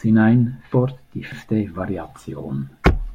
hinein sofort die fünfte Variation.